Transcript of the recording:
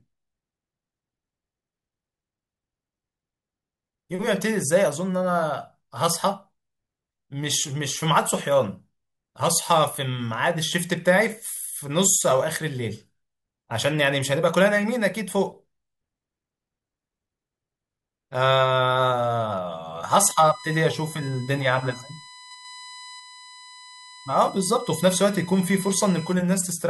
يومي هيبتدي إزاي؟ أظن إن أنا هصحى مش مش في ميعاد صحيان هصحى في ميعاد الشيفت بتاعي في نص أو آخر الليل عشان يعني مش هنبقى كلنا نايمين أكيد فوق آه هصحى ابتدي اشوف الدنيا عامله ازاي اه بالظبط وفي نفس الوقت يكون في فرصه ان كل الناس